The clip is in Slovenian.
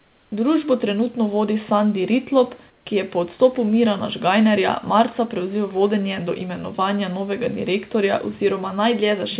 Družbo trenutno vodi Sandi Ritlop, ki je po odstopu Mirana Žgajnerja marca prevzel vodenje do imenovanja novega direktorja oziroma najdlje za